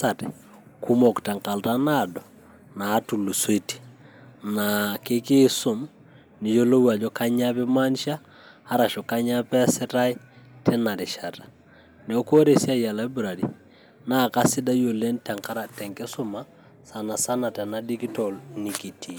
kumok teng'ata naado naatulusoitie, naa kakiisum niyiolou ajo kanyio apa emaanisha arashu kanyio apa eesitae teina rishata, neaku ore esiai elaiburari naa kesidai oleng' tenkar tenkisuma sanasana tena dijital nikitii.